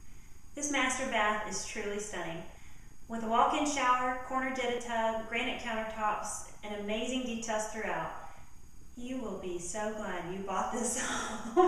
This master bath is truly stunning. With a walk-in shower, corner jetted tub, granite countertops, and amazing details throughout, you will be so glad you bought this